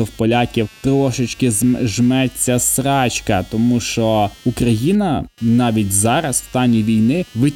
в поляків трошечки жметься срачка, тому що Україна навіть зараз, в стані війни,